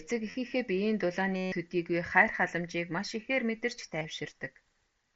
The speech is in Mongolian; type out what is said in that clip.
эцэг эхийнхээ биеийн дулааныг төдийгүй хайр халамжийг маш ихээр мэдэрч тайвширдаг.